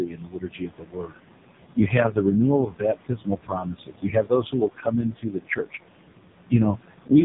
in the liturgy of the word. You have the renewal of baptismal promises. You have those who will come into the church. You know, we've